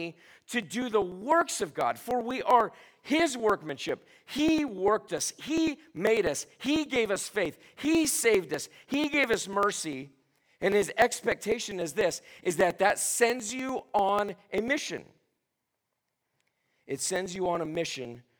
to do the works of God, for we are his workmanship. He worked us, he made us, he gave us faith, he saved us, he gave us mercy. And his expectation is this is that that sends you on a mission. It sends you on a mission